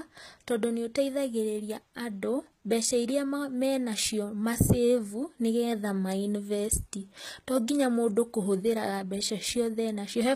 tũndũ nĩ ũteithagĩrĩria andũ mbeca iria menacio ma save u nĩgetha ma invest i. To nginya mũndũ kũhũthĩraga mbeca ciothe enacio, he